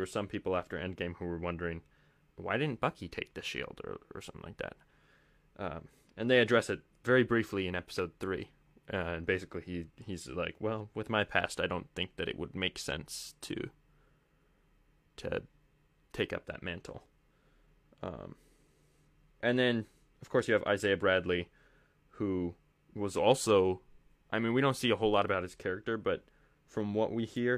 were some people after Endgame who were wondering why didn't Bucky take the shield or, or something like that. Um, and they address it very briefly in episode three. Uh, and basically, he he's like, well, with my past, I don't think that it would make sense to to take up that mantle. Um, and then, of course, you have Isaiah Bradley, who was also, I mean, we don't see a whole lot about his character, but from what we hear,